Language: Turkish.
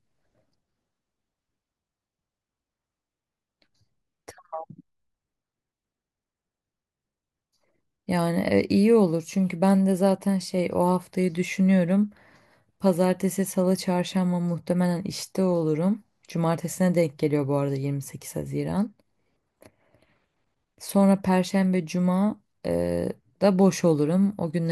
Yani e, iyi olur çünkü ben de zaten şey o haftayı düşünüyorum. Pazartesi, salı, çarşamba muhtemelen işte olurum. Cumartesine denk geliyor bu arada 28 Haziran. Sonra perşembe, cuma e, da boş olurum. O günleri